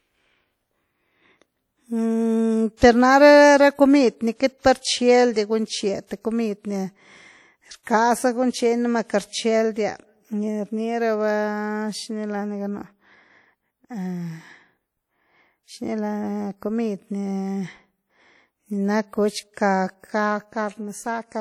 per nare ra comid ni queity pa rcheldia gunche, th comid ni rckaza guncheni núma queity rcheldia, ni rni raba xini la ni ganó shini lani, comid ni-ni ná cuch, ca–ca carne asad,